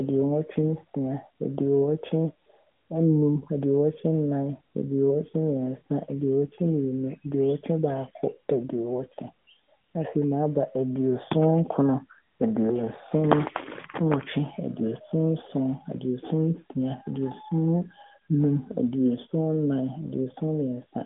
aduonnwɔtwe-nsia, aduonnwɔtwe-num, aduonnwɔtwe-nnan, aduonnwɔtwe-mmiɛnsa, aduonnwɔtwe-mmienu, aduonnwɔtwe-baako, aduonnwɔtwe. Na afei maaba aduoson-nkron, aduoson-nnwɔtwe, aduoson-nson, aduoson-nsia, aduoson-num, aduoson-nnan, aduoson-mmiɛnsa,